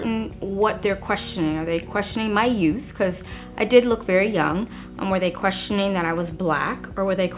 certain what they're questioning. Are they questioning my youth? Because I did look very young. Um, were they questioning that I was black or were they